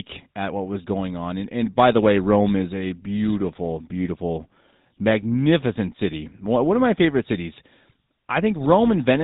peek at what was going on. And, and by the way, Rome is a beautiful, beautiful, magnificent city. One of my favorite cities. I think Rome and Venice